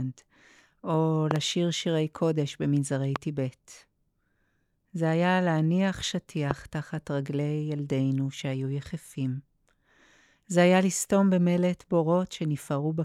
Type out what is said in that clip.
או לשיר שירי קודש במנזרי טיבט. זה היה להניח שטיח תחת רגלי ילדינו שהיו יחפים. זה היה לסתום במלט בורות שנפערו